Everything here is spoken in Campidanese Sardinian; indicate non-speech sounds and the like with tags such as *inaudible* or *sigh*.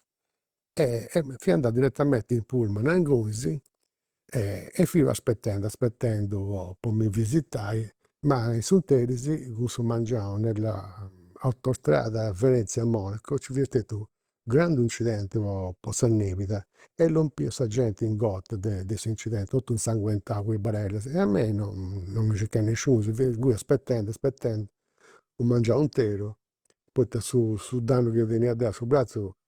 Fia andau direttamente in pullman ingunis e fiu aspetendi aspetendi po mi visitai, ma in s'interis cussu mengianu, nella autostrada Venezia Monaco nci fiat *unintelligible* u' grandu incidenti po po sa. *unintelligible* E lompiat sa genti ingorta de de s'incidenti, totus insanguetaus, cun i' barellas, e a mei non mi circat nisciunus, fia inguni aspetendi aspetendi u' mengianu interu. Poita su *hesitation* su dannu chi tenia deu a su bratzu